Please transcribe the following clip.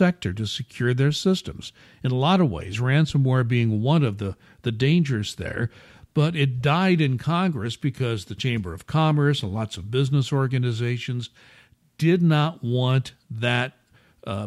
sector to secure their systems. In a lot of ways, ransomware being one of the, the dangers there, but it died in Congress because the Chamber of Commerce and lots of business organizations did not want that uh,